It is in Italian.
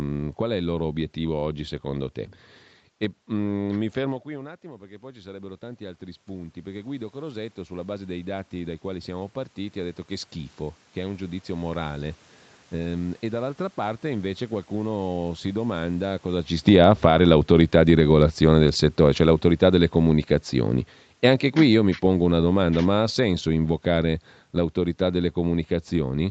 qual è il loro obiettivo oggi secondo te? E mh, mm, mi fermo qui un attimo perché poi ci sarebbero tanti altri spunti, perché Guido Crosetto, sulla base dei dati dai quali siamo partiti, ha detto che schifo, che è un giudizio morale. Ehm, e dall'altra parte invece qualcuno si domanda cosa ci stia a fare l'autorità di regolazione del settore, cioè l'autorità delle comunicazioni. E anche qui io mi pongo una domanda, ma ha senso invocare l'autorità delle comunicazioni